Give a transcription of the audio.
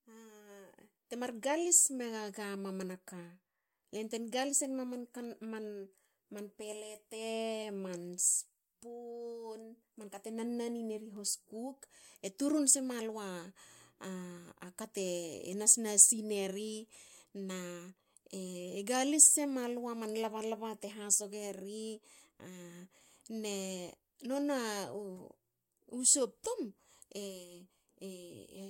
A temar galis megaga mamana ka. yantuein galis enma man kan man pelete. man spun. man ka te nan- nani neri hoskuk e turun semalua a kate nas nasi neri na e galis semalua man lbalba te hasogeri ne nona u sop tum e